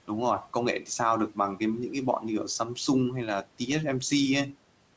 đúng rồi công nghệ thì sao được bằng cái những cái bọn như kiểu Samsung hay là TSMC ấy